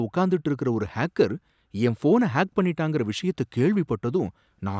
உக்காந்துக்கிட்டு இருக்குற ஒரு ஹேக்கர் என் ஃபோன ஹேக் பண்ணிட்டாங்கற விஷயத்த கேள்விப்பட்டதும் நான்